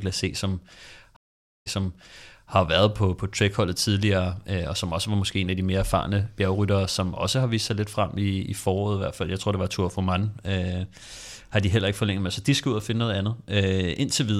Niklas C., som har været på, på trackholdet tidligere, øh, og som også var måske en af de mere erfarne bjergryttere, som også har vist sig lidt frem i, i foråret i hvert fald. Jeg tror, det var Tour Mann. Øh, har de heller ikke forlænget med, så de skal ud og finde noget andet. Øh, indtil